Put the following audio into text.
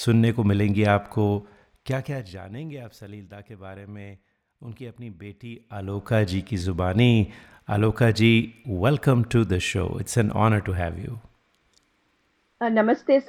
सुनने को मिलेंगी आपको क्या क्या जानेंगे आप सलीलदा के बारे में उनकी अपनी बेटी आलोका जी की ज़ुबानी Aloka ji welcome to the show it's an honour to have you नमस्ते